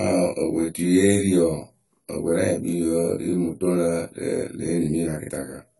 ewetuyǝ yée ri wǝǝ, eweerɛɛyǝ yɨ kpii yɨ ŋ mɨ toŋ lǝ rɨ leh enimiyǝ la kɨtakǝ